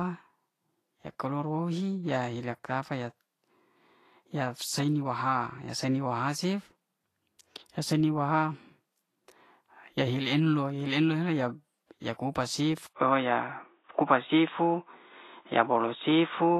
ya kolo'rohi yak seini wa ha. ya se ni wa'ha cef ya se ni wa'ha ya hil'henloy ya ya kupas cef, ya kupas sifu ya bo'loh sifu,